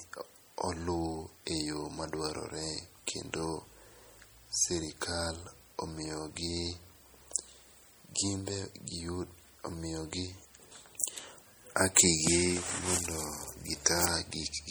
oluu e yo ma dwarore kendo sirkal omiyo gi gin be gi yud omiyo gi haki gi mondo gi taa gik